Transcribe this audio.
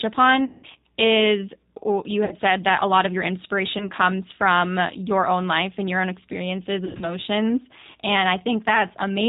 upon is you had said that a lot of your inspiration comes from your own life and your own experiences and emotions. And I think that's